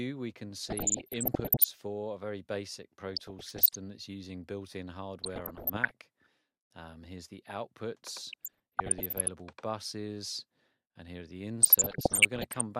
we can see inputs for a very basic Pro Tools system that's using built-in hardware on a Mac. Um, here's the outputs here are the available buses, and here are the inserts. Now we're going to come